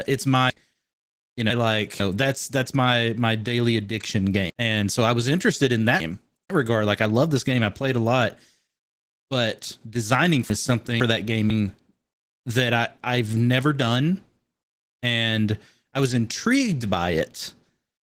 it's my like, you know, that's that's my my daily addiction game. And so I was interested in that regard. Like I love this game. I played a lot, but designing for that game is something that I I've never done, and I was intrigued by it